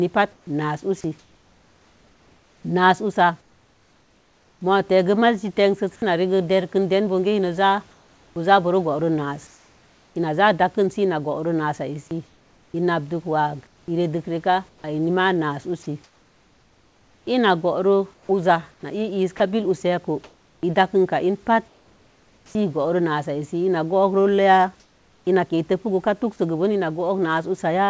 Enii bate nasə wusə. Nasə wusa ma tə kə maza tengs sə sə na regək dədən mugek mii n za-za sə buhu bo̱o̱ro nasə i nəi za sə ɗank kən nasə asə, i nadik waggi, iredik reka e n ma nasə wosa. Ina buro uwuza itaka billək usəko idakika in patə sə i boro nasə a sə. Ina gowukə roloya ina gəte kə duksə gə ben ina bowukə